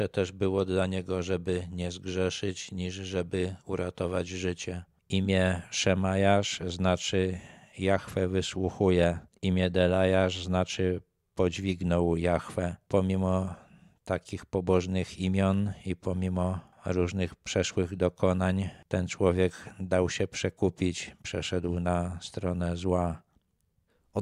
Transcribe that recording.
też było dla niego, żeby nie zgrzeszyć, niż żeby uratować życie. Imię Szemajasz znaczy Jahwe wysłuchuje, imię Delajasz znaczy podźwignął Jahwe. Pomimo takich pobożnych imion i pomimo różnych przeszłych dokonań, ten człowiek dał się przekupić, przeszedł na stronę zła.